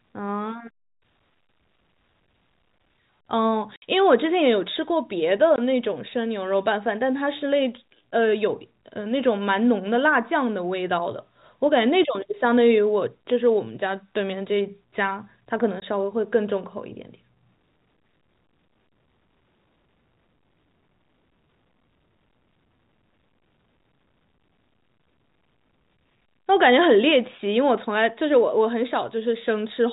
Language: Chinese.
嗯。嗯，因为我之前也有吃过别的那种生牛肉拌饭，但它是类呃有呃那种蛮浓的辣酱的味道的，我感觉那种就相当于我就是我们家对面这一家，它可能稍微会更重口一点点。那我感觉很猎奇，因为我从来就是我我很少就是生吃